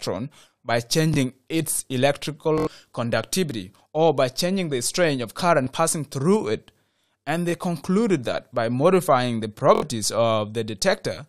electron by changing its electrical conductivity or by changing the strain of current passing through it. And they concluded that by modifying the properties of the detector,